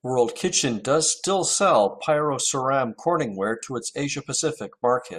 World Kitchen does still sell Pyroceram Corning Ware to its Asia-Pacific market.